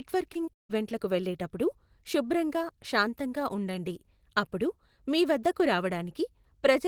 Networking ఈవెంట్లకు వెళ్ళేటప్పుడు శుభ్రంగా శాంతంగా ఉండండి. అప్పుడు మీవద్దకు రావడానికి